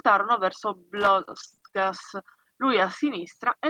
voltarono verso Blostgas, lui a sinistra e